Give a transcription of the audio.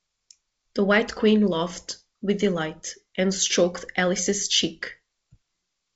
The White Queen laughed with delight, and stroked Alice’s cheek.